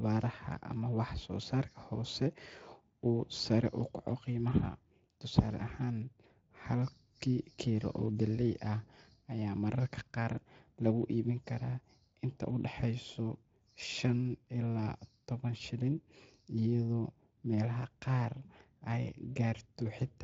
abaaraha ama wax-soo-saarka hoose uu sare u kaco qiimaha. Tusaale ahaan, halkii kiilo oo galley ah ayaa mararka qaar lagu iibin karaa inta u dhaxaysa shan ilaa toban shilin, iyadoo meelaha qaar ay gaarto xitaa